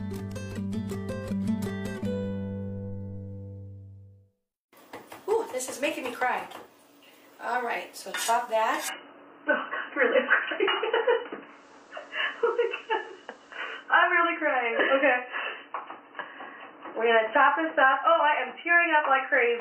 Stop that. Oh god, really, I'm crying. oh my god. I'm really crying. Okay. We're gonna chop this up. Oh, I am tearing up like crazy.